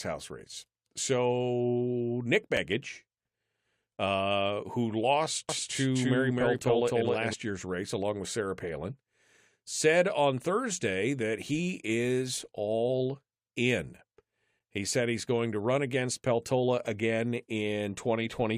House race. So Nick Begich, uh, who lost to Mary Peltola in last year's race, along with Sarah Palin, said on Thursday that he is all in. He said he's going to run against Peltola again in 2024.